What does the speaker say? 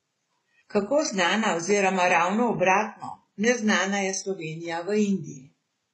Kako znana oziroma ravno obratno, neznana, je Slovenija v Indiji?